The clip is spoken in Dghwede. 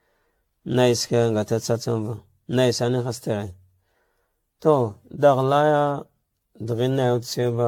naishinki ngate tsa tsamva naisana haztare to ɗagh laya chighinetsenva.